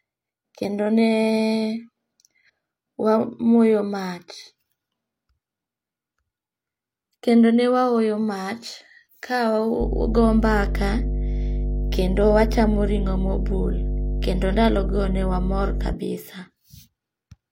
kendo ne wamoyo mach kendo ne mwahoyo mach kaa wago mbaka kendo wachamo ringo' mobul kendo ndalogo ne wamor kabisa